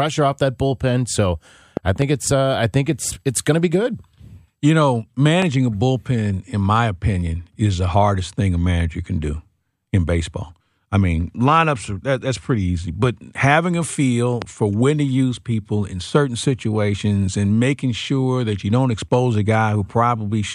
pressure off that bullpen. So I think it's uh, I think it's it's going to be good. You know, managing a bullpen, in my opinion, is the hardest thing a manager can do in baseball I mean, lineups are, that, that's pretty easy, but having a feel for when to use people in certain situations and making sure that you don't expose a guy who probably